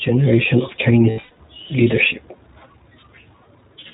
generation of Chinese leadership.